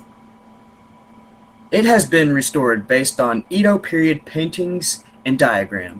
It has been restored based on Edo-period paintings and diagrams.